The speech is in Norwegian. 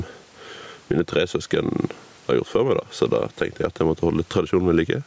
mine tre søsken har gjort før meg, da, så da tenkte jeg at jeg måtte holde tradisjonen ved like.